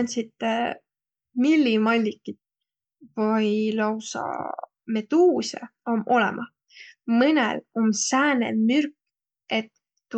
sääntsit millimallikit vai lausa meduusõ om olõmah. Mõnõl om sääne mürk, et